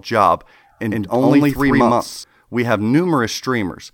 job in only three months. We have numerous streamers.